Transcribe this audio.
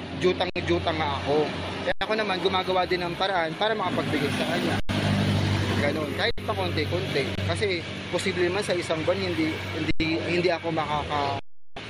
jutang-jutang nga ako. Kaya eh, ako naman gumagawa din ng paraan para makapagbigay sa kanya. Ganun, kahit pa konti-konti kasi posible man sa isang buwan hindi hindi hindi ako makaka